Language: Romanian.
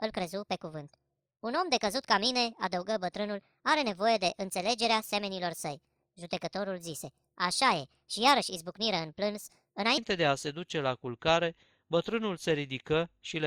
îl crezu pe cuvânt. Un om de căzut ca mine, adăugă bătrânul, are nevoie de înțelegerea semenilor săi. Judecătorul zise, așa e, și iarăși izbucniră în plâns, înainte de a se duce la culcare, Bătrânul se ridică și le